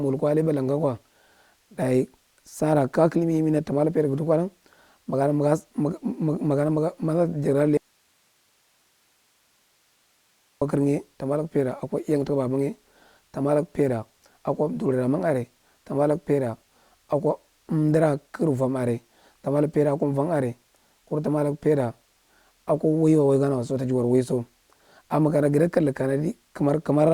lukwa lebel ra nga kwa, dayi sara ka kai- imi- imi ndan ta mwa lag paid ad dugkwalan ma sa kamdo jagdalag lebel karnga ye, ta mora lag paida akwa igang taka babang ye, ta mwa lag paida akwa duni amang are, ta mwalag paida akwa amdara kagar vwan are, ta mwaglag akwa uwang are, kuwu ta mwalag paida akwa waiwa, waigana wa so ta jugwar waiso. Amma makana gada kiidi kanadi, kamar kamarra…